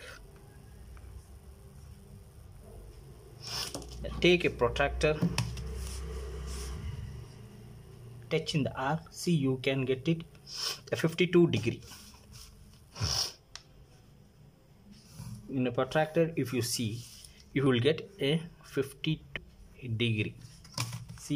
take a protractor touch in the arc see you can get it a 52 degree in a protractor if you see you will get a 52 degree see